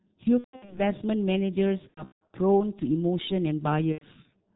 human investment managers are prone to emotion and bias